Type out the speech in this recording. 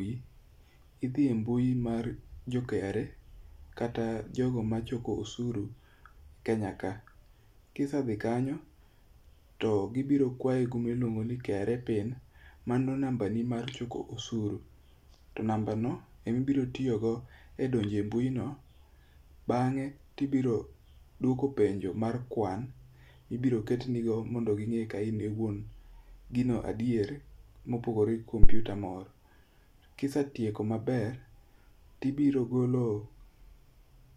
Idhi i mbui mar jo KRA kata jogo machoko osuru kenyaka. kisedhi kanyo, to gibiro kwayo gilimuongo ni KRA PIN. Mano nambani mar choko osuru. To nambano ema ibiro tiyogo e donjo e mbuino. bang'e, tibiro dwoko penjo mar kwan, ibiro ketnigo mondo ging'e ka in e wuon gino adier, mopogore kuom kompyuta moro. Kisetieko maber, tibiro golo